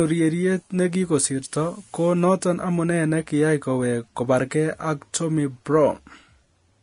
ureriet ne kigosirto ko noton amune ne kiyai kowek kobargee ak Tommy Browne.